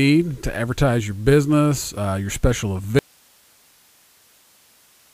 need to advertise your business, uh, your special event. mailers,